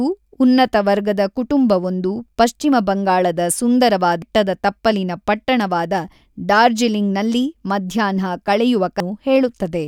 ಉನ್ನತ ವರ್ಗದ ಕುಟುಂಬವೊಂದು ಪಶ್ಚಿಮ ಬಂಗಾಳದ ಸುಂದರವಾದ ಬೆಟ್ಟದ ತಪ್ಪಲಿನ ಪಟ್ಟಣವಾದ ಡಾರ್ಜಿಲಿಂಗ್‌ನಲ್ಲಿ ಮಧ್ಯಾಹ್ನ ಕಳೆಯುವ ಹೇಳುತ್ತದೆ.